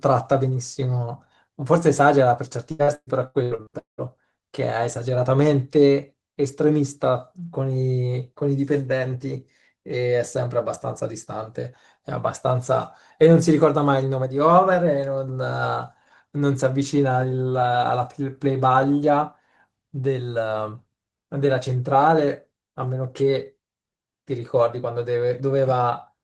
tratta benissimo, forse esagera per certi versi, però è quello il bello, che è esageratamente estremista con i, con i dipendenti e è sempre abbastanza distante, è abbastanza... e non si ricorda mai il nome di Homer e non, eh, non si avvicina il- alla ple- plebaglia del- della centrale, a meno che ti ricordi quando deve- doveva